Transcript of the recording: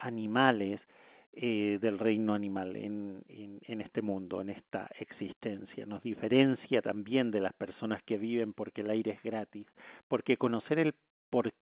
animales eh, del reino animal en, en, este mundo, en esta existencia. Nos diferencia también de las personas que viven porque el aire es gratis, porque conocer el por